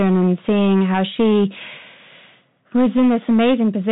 and seeing how she was in this amazing position